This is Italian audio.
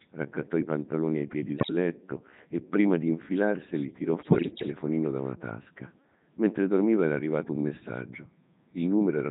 raccattò i pantaloni ai piedi del letto e prima di infilarseli tirò fuori il telefonino da una tasca. Mentre dormiva era arrivato un messaggio. Il numero era